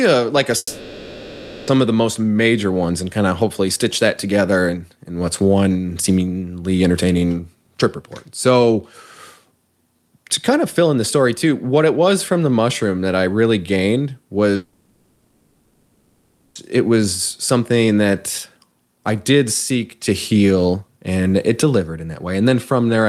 you a, like a some of the most major ones and kind of hopefully stitch that together in, in what's one seemingly entertaining trip report. So, to kind of fill in the story too, what it was from the mushroom that I really gained was it was something that I did seek to heal and it delivered in that way. And then from there,